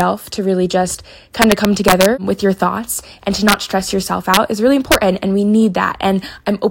yourself to really just kind of come together with your thoughts and to not stress yourself out is really important and we need that. And I'm